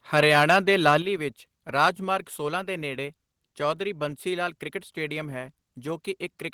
ਹਰਿਆਣਾ ਦੇ ਲਾਹਲੀ ਵਿੱਚ ਰਾਜ ਮਾਰਗ ਸੋਲਾਂ ਦੇ ਨੇੜੇ ਚੌਧਰੀ ਬੰਸੀ ਲਾਲ ਕ੍ਰਿਕਟ ਸਟੇਡੀਅਮ ਹੈ ਜੋ ਕੀ ਇੱਕ ਕ੍ਰਿਕਟ